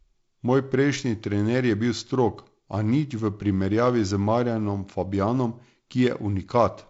Moj prejšnji trener je bil strog, a nič v primerjavi z Marjanom Fabjanom, ki je unikat!